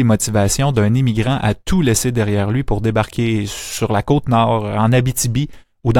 motivations d'un immigrant à tout laisser derrière lui pour débarquer sur la côte nord, en Abitibi ou dans